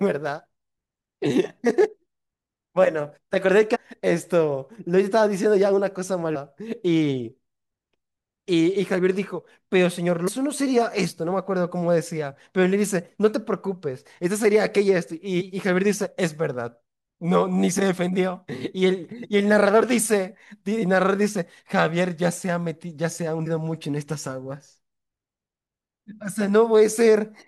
verdad. Bueno, te acordé que esto, lo estaba diciendo ya una cosa malvada y y, y Javier dijo, pero señor eso no sería esto, no me acuerdo cómo decía, pero él le dice, no te preocupes, esto sería aquello esto. Y, y, y Javier dice, es verdad. No, ni se defendió. Y el, y el narrador dice, di- el narrador dice, Javier ya se ha meti- ya se ha hundido mucho en estas aguas. O sea, no puede ser.